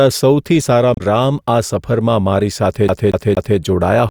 સૌથી સારા રામ આ સફરમાં મારી સાથે જોડાયા